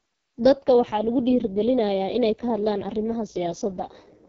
Dadka waxaa lagu dhiirigelinayaa inay ka hadlaan arrimaha siyaasadda.